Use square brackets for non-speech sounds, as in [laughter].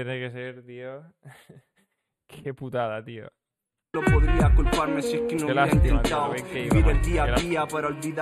tiene que ser, tío. [laughs] Qué putada, tío. No podría culparme si es que no hubiera intentado vivir el día a día para olvidar